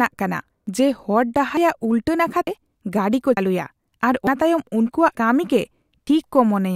ᱟᱱᱟᱜ ᱠᱟᱱᱟ ᱡᱮ ᱦᱚᱲ ᱰᱟᱦᱟᱨ ᱨᱮᱭᱟᱜ ᱩᱞᱴᱟ ᱱᱟᱠᱷᱟᱛᱮ ᱜᱟᱹᱰᱤ ᱠᱚ ᱪᱟᱹᱞᱩᱭᱟ ᱟᱨ ᱚᱱᱟ ᱛᱟᱭᱚᱢ ᱩᱱᱠᱩᱣᱟᱜ ᱠᱟᱹᱢᱤ ᱜᱮ ᱴᱷᱤᱠ ᱠᱚ ᱢᱚᱱᱮᱭᱟ